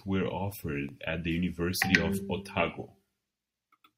were offered at the University of Otago.